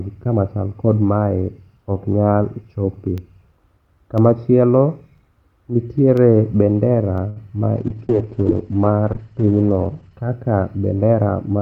kama chal kod mae ok nyal chope. Kama chielo nitiere bendera ma iketo mar pinyno kaka bendera mar